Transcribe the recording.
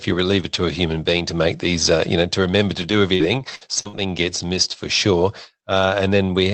if you leave it to a human being to make these, uh, you know, to remember to do everything, something gets missed for sure. Uh, and then we,